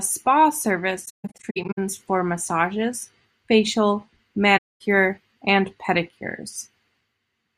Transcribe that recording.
spa service with treatments for massages, facial, manicure and pedicures.